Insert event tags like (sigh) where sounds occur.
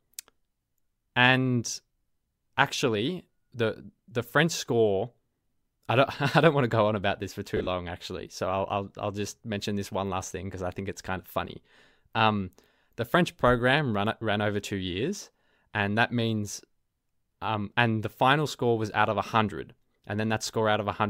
and actually, the the French score I don't (laughs) I don't want to go on about this for too long actually. So I'll I'll, I'll just mention this one last thing because I think it's kind of funny. Um, the French program ran ran over two years, and that means, um, and the final score was out of hundred, and then that score out of hundred